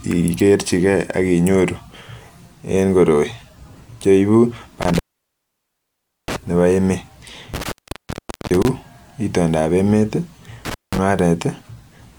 ikerchigee ak inyoru en koroi cheibu nebo emet itondap emet tii, mungaret tii,